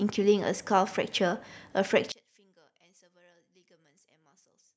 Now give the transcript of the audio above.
including a skull fracture a fractured finger and severed ligaments and muscles